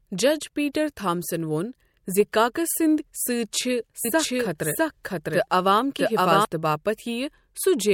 جج Peter Thomson وو٘ن زِ كاكس سندۍ سۭتۍ چھ سخ خطرٕ تہٕ عوام كہِ حفاضتہٕ باپت یی سو